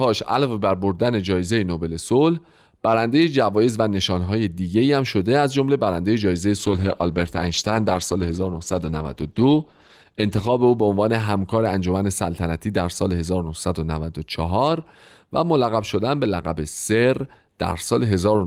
علاوه بر بردن جایزه نوبل صلح برنده جوایز و نشانهای دیگه هم شده از جمله برنده جایزه صلح آلبرت اینشتین در سال 1992 انتخاب او به عنوان همکار انجمن سلطنتی در سال 1994 و ملقب شدن به لقب سر در سال